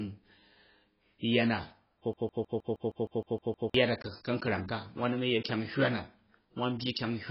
yya na ko ba̱ryat a u̱ ka̱nkrang ka wan a̱mi yet kyomg hywa na, wan byyi kyang